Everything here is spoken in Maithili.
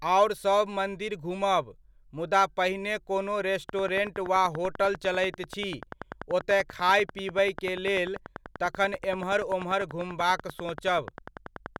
आओर सब मन्दिर घूमब, मुदा पहिने कोनो रेस्टोरेंट वा होटल चलैत छी, ओतय खाय पीबयकेलेल, तखन एम्हर ओम्हर घूमबाक सोचब।